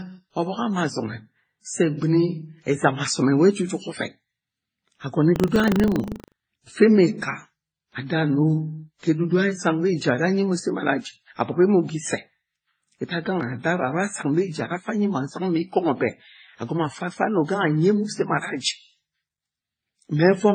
obok ama azongo se egbini ezam asom ewe ejujuk oven agono edudu ye ano mo afe emo eka ada ano ga edudu asang beji ara anyi emo sa aji abobo emo gi ise eda gange awa asang ma ikongho be agomo afu afa ano gange anyi emo se ara aji me evom